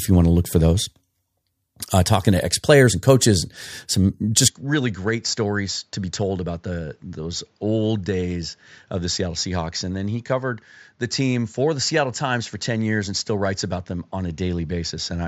If you want to look for those uh, talking to ex players and coaches, some just really great stories to be told about the those old days of the Seattle Seahawks. And then he covered the team for the Seattle Times for ten years and still writes about them on a daily basis. And I